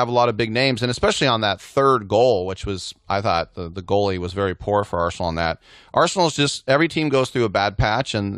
a lot of big names, and especially on that third goal, which was I thought the, the goalie was very poor for Arsenal on that. Arsenal's just every team goes through a bad patch, and